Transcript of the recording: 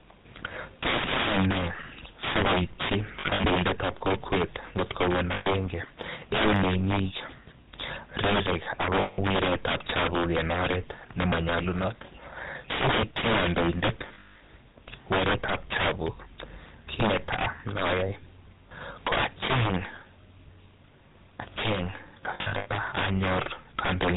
Tos iyoe ne si koityi kandoindet ab kokwet ngot ko kon agenge en mengik rirek agobo wirtaetab chapuk en oret Nemo nyolunot si koityi kandoindet wirtaetab chapuk ii kit netai ne ayoe ko acheng kasarta anyor kandoindet